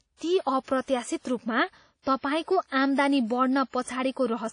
यति अप्रत्याशित रूपमा तपाईँको आम्दानी बढ्न पछाडिको